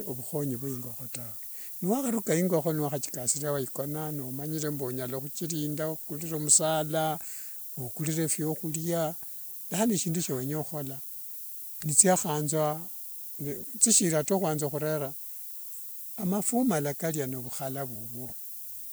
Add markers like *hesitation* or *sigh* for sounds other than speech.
tawe niwaharuka ingokho niwakhathikasiria wathikona nomanyire mbu onyala huchirinda okurire musala okurire fyohuria yaani sindu siawenya hukhola nesiehanza *hesitation* thirishi ata huanza hurera, amaphumala kalia n vhuhala vuvwo